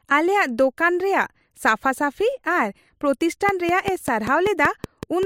ᱟᱞᱮᱭᱟᱜ ᱫᱳᱠᱟᱱ ᱨᱮᱭᱟᱜ ᱥᱟᱯᱷᱟᱼᱥᱟᱯᱷᱤ ᱟᱨ ᱯᱨᱚᱛᱤᱥᱴᱷᱟᱱ ᱨᱮᱭᱟᱜ ᱮ ᱥᱟᱨᱦᱟᱣ ᱞᱮᱫᱟ